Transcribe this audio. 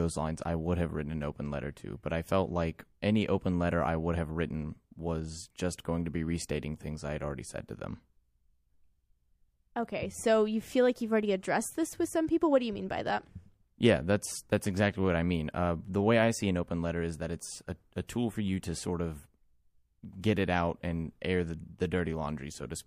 those lines, I would have written an open letter to, but I felt like any open letter I would have written was just going to be restating things I had already said to them. Okay, so you feel like you've already addressed this with some people? What do you mean by that? Yeah, that's that's exactly what I mean. Uh, the way I see an open letter is that it's a, a tool for you to sort of get it out and air the, the dirty laundry, so to